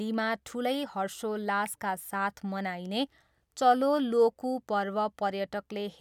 ठुलै हर्षोल्लासका साथ मनाइने चलो लोकु पर्व पर्यटकले